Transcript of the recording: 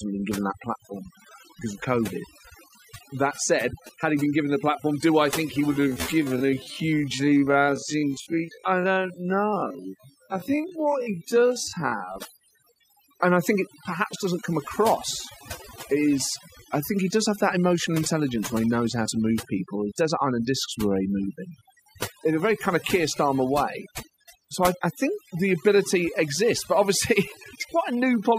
hasn't been given that platform because of COVID. That said, had he been given the platform, do I think he would have given a hugely rousing speech? I don't know. I think what he does have, and I think it perhaps doesn't come across, is I think he does have that emotional intelligence where he knows how to move people. His Desert Island Discs were very moving in a very kind of Keir Starmer way. So I, I think the ability exists, but obviously it's quite a new